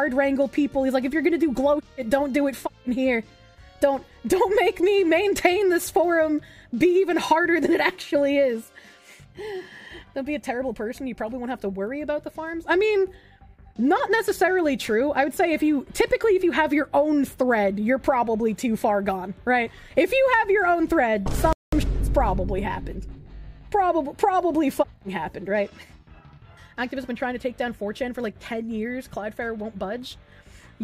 wrangle people. He's like, if you're gonna do glow shit, don't do it fucking here. Don't, don't make me maintain this forum be even harder than it actually is. Don't be a terrible person. You probably won't have to worry about the farms. I mean, not necessarily true. I would say if you, typically if you have your own thread, you're probably too far gone, right? If you have your own thread, some shit's probably happened. Probably, probably fucking happened, right? Activists been trying to take down 4chan for like 10 years. Cloudflare won't budge.